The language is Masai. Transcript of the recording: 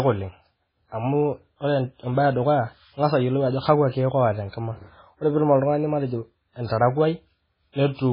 oleng amuu ore embaye edukuya, ingas ayiolou ajo kakwa keek oota enkima, ore peetum oltungani matejo oltarakwai, netum